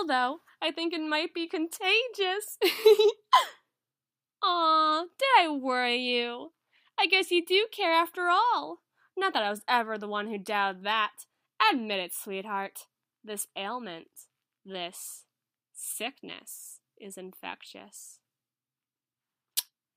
though, I think it might be contagious. Aw, did I worry you? I guess you do care after all. Not that I was ever the one who doubted that. Admit it, sweetheart. This ailment, this sickness, is infectious.